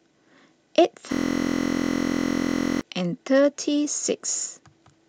eight and thirty six